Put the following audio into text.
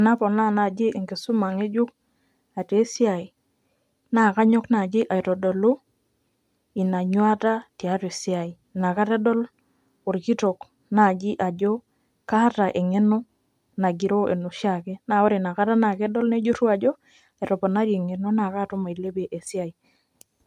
Tenaponaa naaji enkisuma nkejuk atii esiai naakanyok naaji aitodolu ina nyuata tiatua esiai, nakata edol olkitok naaji ajo kaata enkeno nagiroo enoshiake. Naa ore nakata naa kedol nejuru ajo etoponari enkeno naatum ailepie esiai.